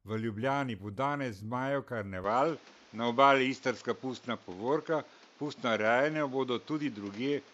V Ljubljani bo danes Zmajev karneval, na Obali Istrska pustna povorka, pustna rajanja bodo tudi drugje